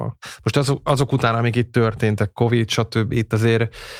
Most azok, azok után, amik itt történtek, Covid, stb., itt azért,